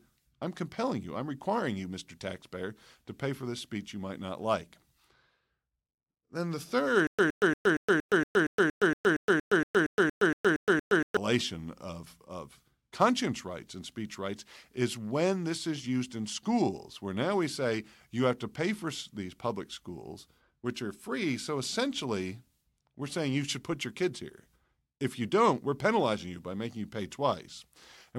I'm compelling you, I'm requiring you, Mr. Taxpayer, to pay for this speech you might not like. Then the third violation of, of conscience rights and speech rights is when this is used in schools, where now we say you have to pay for these public schools, which are free. So essentially, we're saying you should put your kids here. If you don't, we're penalizing you by making you pay twice and